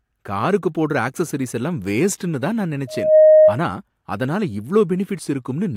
காருக்கு போடுற அக்செஸரீஸ் எல்லாம் வேஸ்ட்னு தான் நான் நினைச்சேன், ஆனா அதனால இவ்ளோ பெனிஃபிட்ஸ் இருக்கும்னு